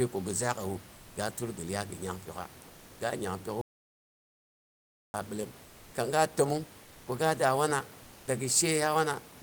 ko gi zaak'əiwu, ga tul gi lyai gi nyang pyok'a ga nyangpyok'u, a bilom. kang ga təmong, ko ga daa wana, dagi sheyeya wana gi